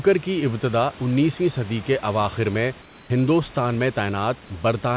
کی ابتدا اُنیسویں صدی کے اواخر میں ہندوستان میں تعینات برطانوی